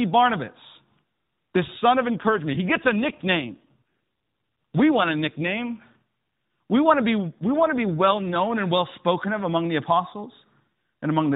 Barnabas, this son of encouragement. He gets a nickname. We want a nickname. We want to be, we want to be well known and well spoken of among the apostles and among the